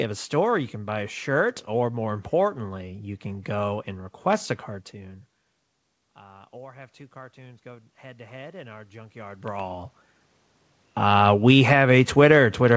have a store. You can buy a shirt, or more importantly, you can go and request a cartoon, uh, or have two cartoons go head to head in our junkyard brawl. Uh, we have a Twitter, Twitter handle